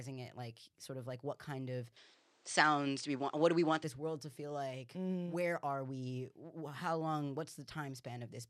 it, like sort of like what kind of sounds do we want? What do we want this world to feel like? Mm. Where are we? How long? What's the time span of this